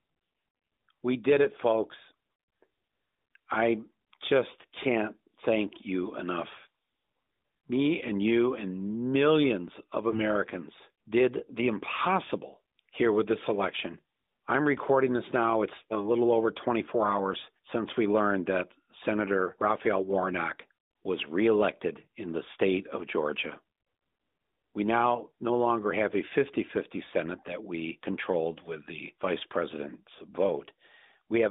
We did it, folks. I just can't thank you enough. Me and you and millions of Americans did the impossible here with this election. I'm recording this now. It's a little over 24 hours since we learned that Senator Raphael Warnock was reelected in the state of Georgia. We now no longer have a 50 50 Senate that we controlled with the vice president's vote. We have